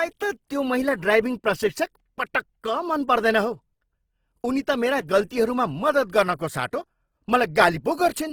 त त्यो महिला ड्राइभिङ प्रशिक्षक पटक्क मन पर्दैन हौ। उनी त मेरा गल्तीहरूमा मद्दत गर्नको साटो मलाई गाली पो गर्छिन्।